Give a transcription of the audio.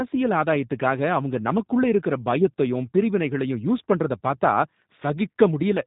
அரசியல் ஆதாயத்துக்காக அவங்க நமக்குள்ள இருக்கற பயத்தையும் பிரிவினைகளையும் யூஸ் பண்ணறத பாத்தா சகிக்க முடியல.